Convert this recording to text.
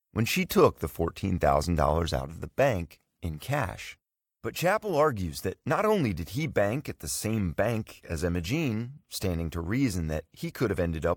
when she took the $14,000 out of the bank in cash. But Chappell argues that not only did he bank at the same bank as Imogene, standing to reason that he could have ended up